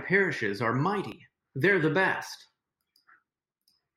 parishes are mighty-they're the best!